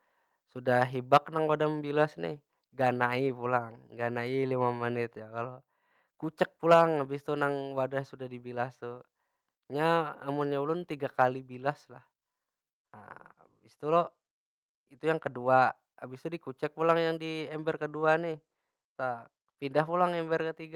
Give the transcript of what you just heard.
sudah hibak nang wadah membilas ni, ganai pulang. Ganai lima menit ya kalo? Kucek pulang habis tu nang wadah nang sudah dibilas tu. Nya amunnya ulun tiga kali bilas lah. Nah, abis tu lo itu yang kedua. Abis tu dikucek pulang yang di ember yang kedua nih. Pindah pulang ke ember yang ke